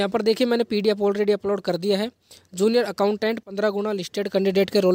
यहाँ पर देखिए मैंने पी ऑलरेडी अपलोड कर दिया है जूनियर अकाउंटेंट पंद्रह गुना लिस्टेड कैंडिडेट के रोल